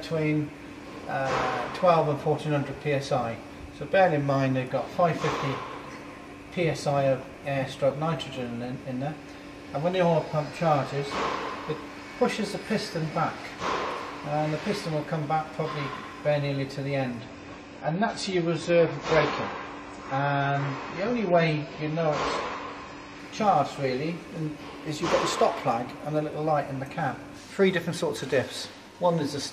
between uh, 12 and 1400 psi, so bear in mind they've got 550 psi of air stroke nitrogen in, in there, and when the oil pump charges, it pushes the piston back, and the piston will come back probably very nearly to the end, and that's your reserve braking. And the only way you know it's Charged really and is you've got the stop plug and the little light in the cab. Three different sorts of diffs. One is a